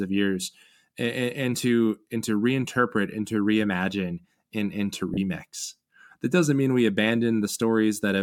of years and, and to and to reinterpret and to reimagine and, and to remix that doesn't mean we abandon the stories that have